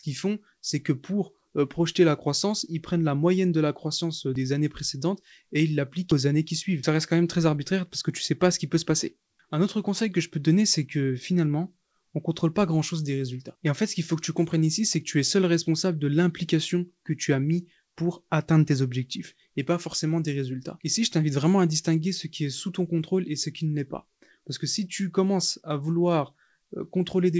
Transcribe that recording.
qu'ils font, c'est que pour euh, projeter la croissance, ils prennent la moyenne de la croissance euh, des années précédentes et ils l'appliquent aux années qui suivent. Ça reste quand même très arbitraire parce que tu sais pas ce qui peut se passer. Un autre conseil que je peux te donner, c'est que finalement, on contrôle pas grand chose des résultats. Et en fait, ce qu'il faut que tu comprennes ici, c'est que tu es seul responsable de l'implication que tu as mis pour atteindre tes objectifs et pas forcément des résultats. Ici, je t'invite vraiment à distinguer ce qui est sous ton contrôle et ce qui ne l'est pas. Parce que si tu commences à vouloir euh, contrôler des